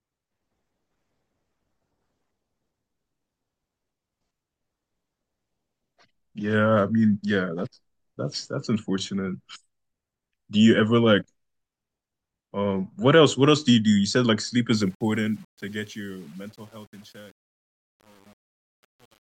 yeah, I mean, yeah, that's that's that's unfortunate. Do you ever like um what else what else do you do? You said like sleep is important to get your mental health in check. Um, I feel like